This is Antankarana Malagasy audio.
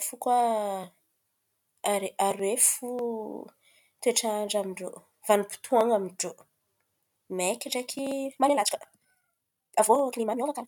fô koa aroe fô toetrandra amin-drô, vanim-potoan̈a amin-drô: maiky ndraiky malen̈y latsaka. Avô klimà miôva